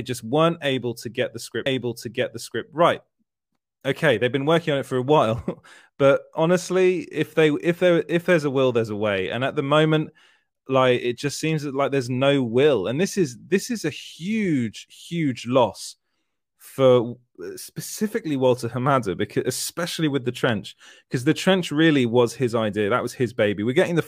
just weren't able to get the script right. Okay, they've been working on it for a while, but honestly, if they if there if there's a will, there's a way. And at the moment, like it just seems like there's no will, and this is this is a huge huge loss for specifically Walter Hamada, because especially with the trench, because the trench really was his idea. That was his baby. We're getting the